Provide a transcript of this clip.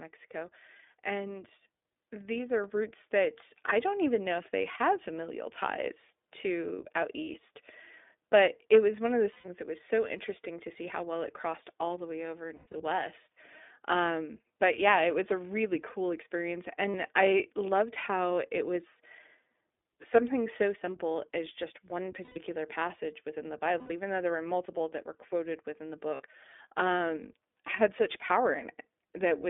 mexico and these are roots that I don't even know if they have familial ties to out east. But it was one of those things that was so interesting to see how well it crossed all the way over into the West. Um, but yeah, it was a really cool experience. And I loved how it was something so simple as just one particular passage within the Bible, even though there were multiple that were quoted within the book, um, had such power in it that